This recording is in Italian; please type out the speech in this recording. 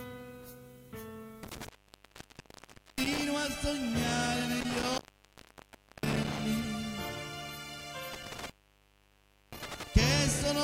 a sognare negli belli che sono